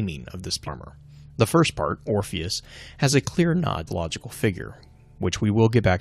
of this piece armor. The first part, Orpheus, has a clear nod mythological figure, which we will get back